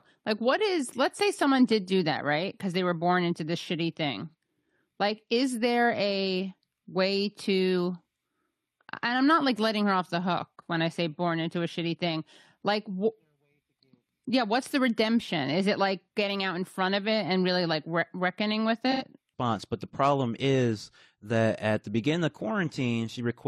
Like, what is, let's say someone did do that, right? Because they were born into this shitty thing. Like, is there a way to, and I'm not like letting her off the hook when I say born into a shitty thing. Like, wh- yeah, what's the redemption? Is it like getting out in front of it and really like re- reckoning with it? But the problem is that at the beginning of quarantine, she